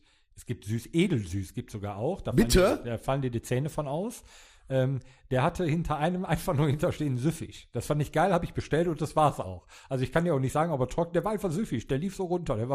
Es gibt süß, edelsüß, gibt sogar auch. Da Bitte? Fallen die, da fallen dir die Zähne von aus. Ähm, der hatte hinter einem einfach nur hinterstehen süffig. Das fand ich geil, habe ich bestellt und das war's auch. Also ich kann ja auch nicht sagen, aber trocken, der war einfach süffig, der lief so runter, der